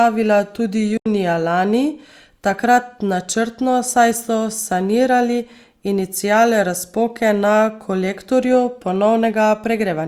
tudi junija lani, takrat načrtno, saj so sanirali inicial razpoke na kolektorju ponovnega pregrevanja.